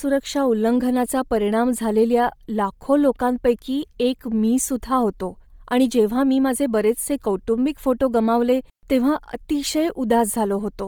उल्लंघनाचा परिणाम झालेल्या लाखो लोकांपैकी एक मीसुद्धा होतो आणि जेव्हा मी माझे बरेचसे कौटुंबिक फोटो गमावले तेव्हा अतिशय उदास झालो होतो.